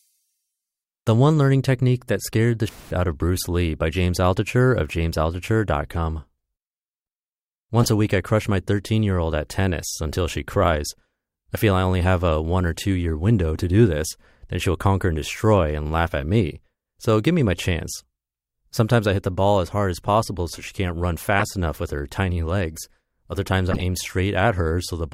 The one learning technique that scared the shit out of Bruce Lee by James Altucher of jamesaltucher.com. Once a week, I crush my 13 year old at tennis until she cries. I feel I only have a one or two year window to do this, then she'll conquer and destroy and laugh at me. So give me my chance. Sometimes I hit the ball as hard as possible so she can't run fast enough with her tiny legs. Other times I aim straight at her so the